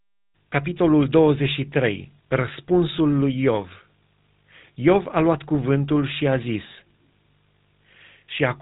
Capitolul 23. Răspunsul lui Iov. Iov a luat cuvântul și a zis: Și